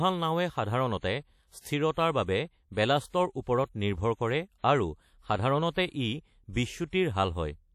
নাৱে সাধাৰণতে স্থিৰতাৰ বাবে বেলাষ্টৰ ওপৰত নিৰ্ভৰ কৰে আৰু সাধাৰণতে ই বিচ্যুতিৰ হাল হয়।